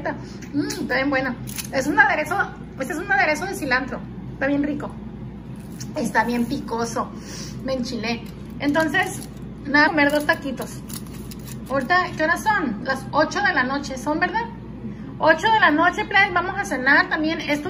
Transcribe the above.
Mm, está bien bueno. Es un aderezo, este es un aderezo de cilantro. Está bien rico. Está bien picoso. Me enchilé. Entonces, nada comer dos taquitos. Ahorita, ¿qué horas son? Las 8 de la noche, ¿son verdad? 8 de la noche, plan vamos a cenar también. Estos,